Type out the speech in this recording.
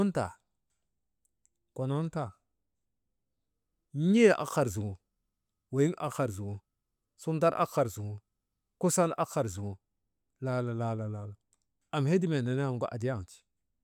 taa konon tan n̰e ahar zuŋo, weyin ahar zuŋo sundar ahar zuŋo kusan ahar zuŋo lala, lala, lala, am hedimee nenee waŋgu adiyandi